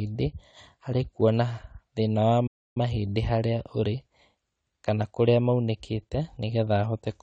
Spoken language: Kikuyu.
mahĩndĩ harĩ kuona thĩna wa mahĩndĩ harĩa ũrĩ, kana kũrĩa maunĩkĩte, nĩgetha ahote